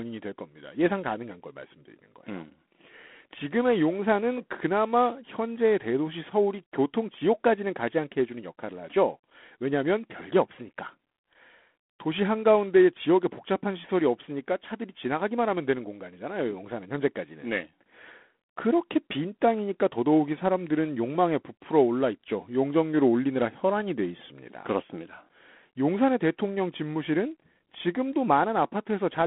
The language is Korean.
원인이 될 겁니다. 예상 가능한 걸 말씀드리는 거예요. 음. 지금의 용산은 그나마 현재의 대도시 서울이 교통 지옥까지는 가지 않게 해주는 역할을 하죠. 왜냐하면 별게 없으니까. 도시 한가운데에 지역에 복잡한 시설이 없으니까 차들이 지나가기만 하면 되는 공간이잖아요. 용산은 현재까지는. 네. 그렇게 빈 땅이니까 더더욱이 사람들은 욕망에 부풀어 올라 있죠. 용적률을 올리느라 혈안이 돼 있습니다. 그렇습니다. 용산의 대통령 집무실은 지금도 많은 아파트에서 잘